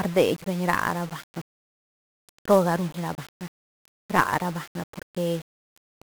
rdei beñ ra rabanga loga ruñ ra banga ra rabanga porque